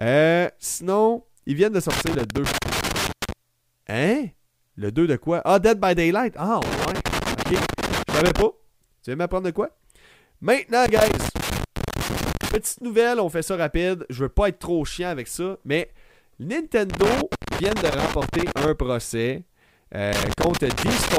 sinon, ils viennent de sortir le 2. Hein Le 2 de quoi Ah, Dead by Daylight. Ah, ouais. Ok. Je savais pas. Tu veux m'apprendre de quoi? Maintenant, guys, petite nouvelle, on fait ça rapide. Je veux pas être trop chiant avec ça, mais Nintendo vient de remporter un procès euh, contre